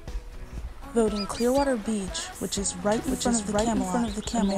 Voting Clearwater Beach, which is right in front of the Camelot,